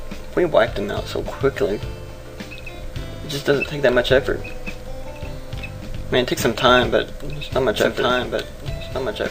we wiped them out so quickly. It just doesn't take that much effort. I mean, it takes some time, but it's not much effort.